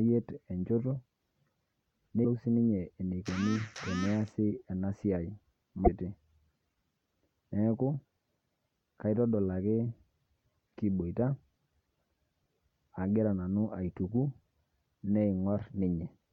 nayiet enchoto neyiolou sininye eneikuni tenaasi enasiai maakutiti neaku kaitodol ake kiboita agira nanu aituku neeing'orr ninye.